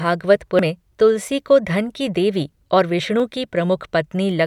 भागवत में तुलसी को धन की देवी और विष्णु की प्रमुख पत्नी